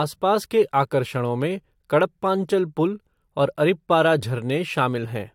आसपास के आकर्षणों में कडप्पांचल पुल और अरिप्पारा झरने शामिल हैं।